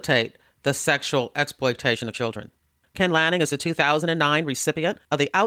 the sexual exploitation of children. Ken Lanning is the 2009 recipient of the